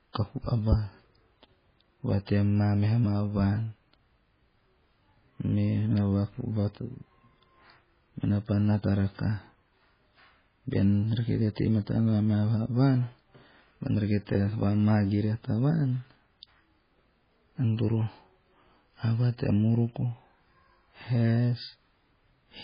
kaku aba va tea maa meha vaan. Mena pa pa nata rakaha. Bean rake tea tei mea tavaan va tea maa meha vaan, bean rakee tea va mage ria tavaan, ean toro aba va tea moroko, haes,